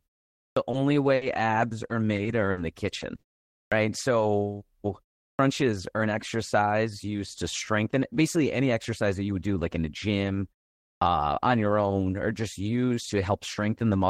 The only way abs are made are in the kitchen, right? So crunches are an exercise used to strengthen basically any exercise that you would do like in a gym uh, on your own or just used to help strengthen the